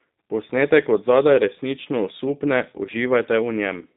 Posnetek od zadaj resnično osupne, uživajte v njem.